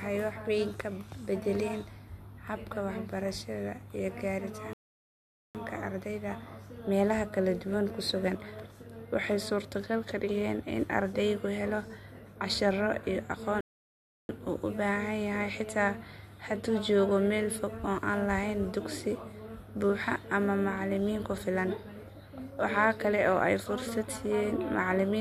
waxay wax weyn ka beddeleen habka waxbarashada iyo gaaritaanka ardayda meelaha kala duwan ku sugan. Waxay suurtogal ka dhigeen in ardaygu helo casharro iyo aqoon uu u baahan yahay xitaa hadduu joogo meel fog oo aan lahayn dugsi buuxa ama macallimiin ku filan. Waxaa kale oo ay fursad siiyeen macallimiinta